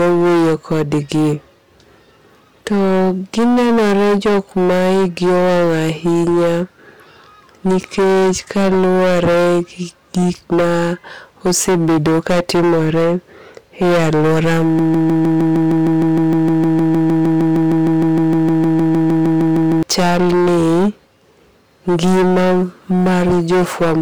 wuoyo kodgi, to ginenore jok ma higi owang' ahinya nikech kaluore gi gik ma osebedo ka timore e aluora chalni ng'ima mar jo fuamb